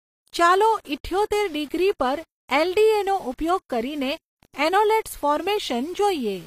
ચાલો ઈઠ્યોતેર ડિગ્રી પર એલડીએનો ઉપયોગ કરીને એન્ઓલેટ્સ ફોર્મેશન જોઈએ.